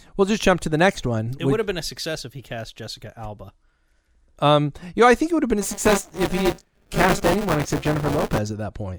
we'll just jump to the next one. It would have been a success if he cast Jessica Alba. Um, you know, I think it would have been a success if he had cast anyone except Jennifer Lopez at that point.